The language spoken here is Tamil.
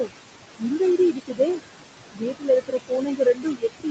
இந்த இடி இடிக்குதே! வீட்டுல இருக்கற பூனைங்க ரெண்டும் எப்படி இருக்குதோ!